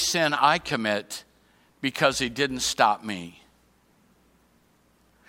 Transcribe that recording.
sin I commit because he didn't stop me.